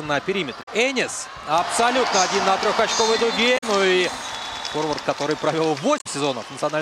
на периметре. Энис абсолютно один на трехочковой дуге. Ну и форвард, который провел 8 сезонов в Национальной